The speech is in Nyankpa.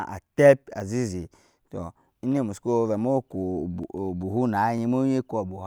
attɛp azizɛ tɔɔ indɛ musuku vɛ mu kɔɔ abuhu naenyi mu enyi kɔɔ abuhu